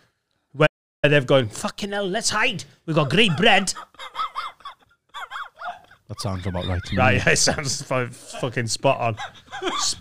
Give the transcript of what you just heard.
where they've gone fucking hell. Let's hide. We've got great bread. That sounds about right to me. Right, yeah, it sounds fucking spot on. Spot